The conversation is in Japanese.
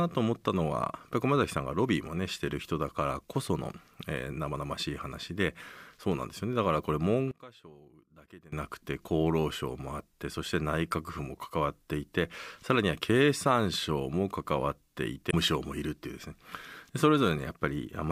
と思ったのは駒崎さんがロビーもねしてる人だからこその、えー、生々しい話でそうなんですよねだからこれ文科省だけでなくて厚労省もあってそして内閣府も関わっていてさらには経産省も関わっていて務省もいるっていうですねそれぞれねやっぱりま